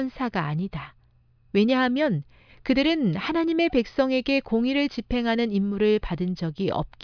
천사가 아니다. 왜냐하면 그들은 하나님의 백성에게 공의를 집행하는 임무를 받은 적이 없기에